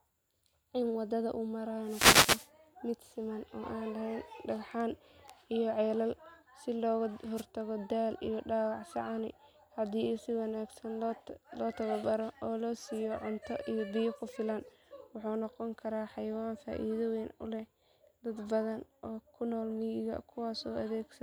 kala